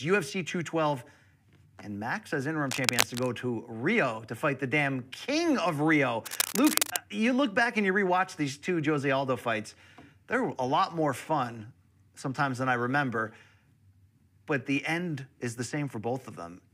UFC 212. And Max, as interim champion, has to go to Rio to fight the damn king of Rio. Luke, uh, you look back and you rewatch these two Jose Aldo fights. They're a lot more fun sometimes than I remember, but the end is the same for both of them.